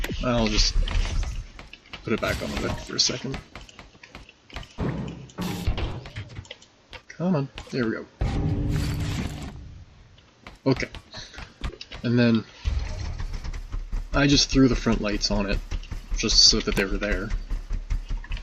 I'll just put it back on the hood for a second. Come on. There we go. Okay. And then I just threw the front lights on it just so that they were there.